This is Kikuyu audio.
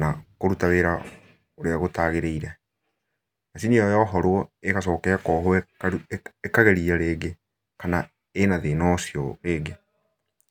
kũruta wĩra ũrĩa gũtagĩrĩire. Macini ĩyo yohorwo ĩgacoka ĩkohwo ĩkageria rĩngĩ, kana ĩna thĩna ũcio rĩngĩ,